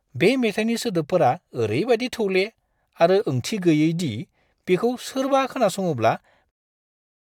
बे मेथाइनि सोदोबफोरा ओरैबायदि थौले आरो ओंथि गैयै दि बेखौ सोरबा खोनासङोब्ला बेयो सोमोनांथाव!